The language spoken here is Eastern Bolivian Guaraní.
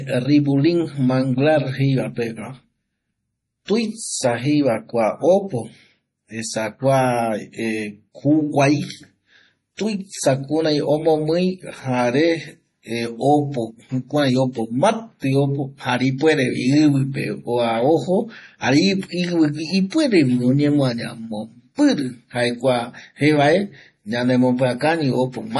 ribulin manglar jeiva pegua tuisa jeiva kua opo esa kua juguai tuisa kurai omomii jare jukurai opo mati opo jare ipuerevi ivipe oa ojo, jare ipuerevi oñemuaña mombiri jae kua jevae ñanemopiakañi opo